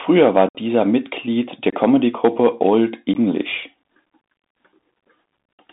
Früher war dieser Mitglied der Comedy-Gruppe Olde English.